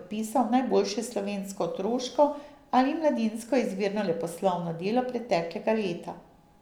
podpisal najboljše slovensko otroško ali mladinsko izvirno leposlovno delo preteklega leta.